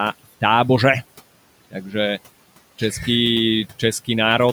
tá, v tábože. Takže český, český národ